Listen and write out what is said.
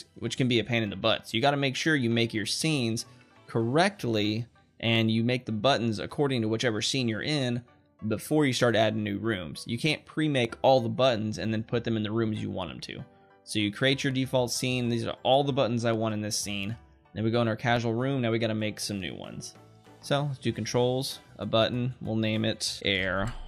which can be a pain in the butt. So you gotta make sure you make your scenes correctly and you make the buttons according to whichever scene you're in before you start adding new rooms. You can't pre-make all the buttons and then put them in the rooms you want them to. So you create your default scene. These are all the buttons I want in this scene. Then we go in our casual room. Now we got to make some new ones. So let's do controls, a button. We'll name it air